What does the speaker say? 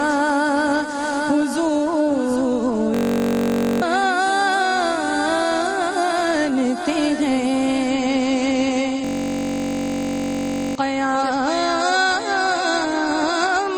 हुजूर जानते हैं कया आएगी